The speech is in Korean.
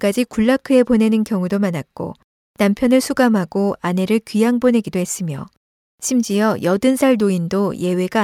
굴라크에 보내는 경우도 많았고 남편을 수감하고 아내를 귀양 보내기도 했으며 심지어 80살 노인도 예외가